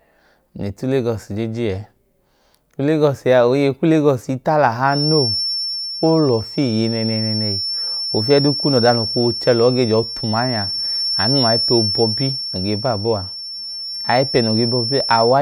Ng je ulegọsi jejee ẹẹ. Otẹtẹ a, oyeyi ku ulegọsi i talaha noo. O lọfu ye nẹẹnẹhi, ofiyẹ duu ọda noo koo chẹ lọọ jọọ tum anya, anu wẹ ọda obọbi noo ge baa bọọ a. ayipẹ noo ge baa bọọ, a, a gaa